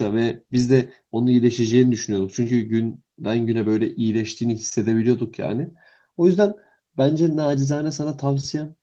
ve biz de onun iyileşeceğini düşünüyorduk. Çünkü günden güne böyle iyileştiğini hissedebiliyorduk yani. O yüzden bence nacizane sana tavsiyem